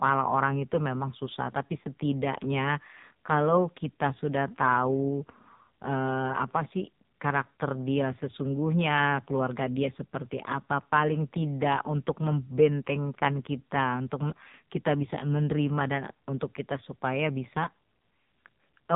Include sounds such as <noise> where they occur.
kepala orang itu memang susah tapi setidaknya kalau kita sudah tahu <hesitation> apa sih karakter dia sesungguhnya keluarga dia seperti apa paling tidak untuk membentengkan kita untuk kita bisa menerima dan untuk kita supaya bisa